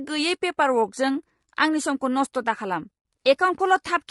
गैयै पेपारवर्कजों आंनि समखौ नस्थ दाखालाम। एकाउन्टखौल' थाब